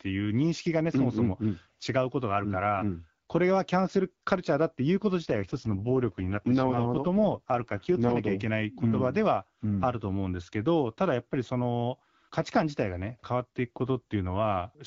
ていう認識がね、そもそも違うことがあるから、これはキャンセルカルチャーだっていうこと自体が一つの暴力になってしまうこともあるから気をつけなきゃいけない言葉ではあると思うんですけど、ただやっぱりその価値観自体がね、変わっていくことっていうのは、